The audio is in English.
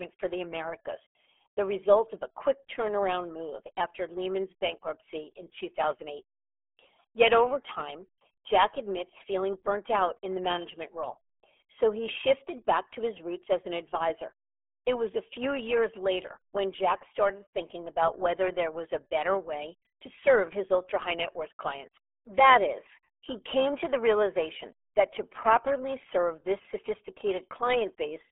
for the Americas, the result of a quick turnaround move after Lehman's bankruptcy in 2008. Yet over time, Jack admits feeling burnt out in the management role, so he shifted back to his roots as an advisor. It was a few years later when Jack started thinking about whether there was a better way to serve his ultra high net worth clients. That is, he came to the realization that to properly serve this sophisticated client base